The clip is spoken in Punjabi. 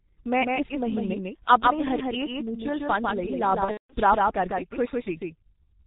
ਮੈਂ ਇਸ ਮਹੀਨੇ ਆਪਣੇ ਹਰੇਕ ਮਿਉਚੁਅਲ ਫੰਡ ਲਈ ਲਾਭਅੰਸ਼ ਪ੍ਰਾਪਤ ਕਰਕੇ ਖੁਸ਼ ਸੀ।